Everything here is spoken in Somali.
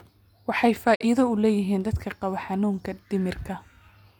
Waxay faa'iido u leeyihiin dadka qaba xanuunka dhimirka.